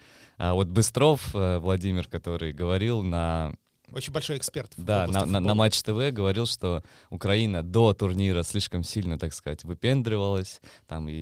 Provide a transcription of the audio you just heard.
А вот Быстров э, Владимир, который говорил на очень большой эксперт. Да, на, на, на Матч ТВ говорил, что Украина до турнира слишком сильно, так сказать, выпендривалась, там